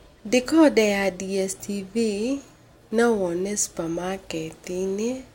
Dekonda ya DSTV no wone supermarket -inĩ